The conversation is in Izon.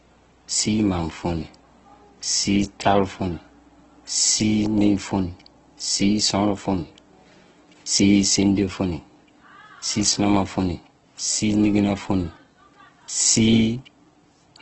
maamo-feni, maa sii-taaru-feni, maa sii-nein-feni, maa sii-sonron-feni, maa sii-sindiye-feni, maa sii-sonoma-feni, maa sii-nigina-feni, maa sii-ise-feni,